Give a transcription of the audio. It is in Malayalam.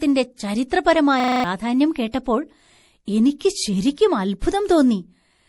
ചരിത്രപരമായ പ്രാധാന്യം കേട്ടപ്പോൾ എനിക്ക് ശരിക്കും അത്ഭുതം തോന്നി.